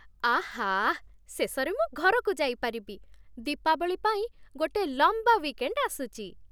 ଆଃ! ଶେଷରେ ମୁଁ ଘରକୁ ଯାଇପାରିବି । ଦୀପାବଳି ପାଇଁ ଗୋଟେ ଲମ୍ବା ୱିକେଣ୍ଡ୍ ଆସୁଛି ।